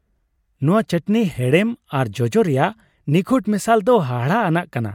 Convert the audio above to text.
ᱱᱚᱶᱟ ᱶᱟᱹᱴᱱᱤ ᱦᱮᱲᱮᱢ ᱟᱨ ᱡᱚᱡᱚ ᱨᱮᱭᱟᱜ ᱱᱤᱠᱷᱩᱴ ᱢᱮᱥᱟᱞ ᱫᱚ ᱦᱟᱦᱟᱲᱟᱜ ᱟᱱᱟᱜ ᱠᱟᱱᱟ